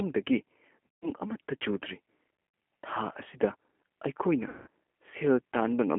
꯳ꯗꯒꯤ ꯑꯃꯠꯇ ꯆꯨꯗ꯭ꯔꯤ꯫ ꯊꯥ ꯑꯁꯤꯗ ꯑꯩꯈꯣꯏꯅ ꯁꯦꯜ ꯇꯥꯟꯕ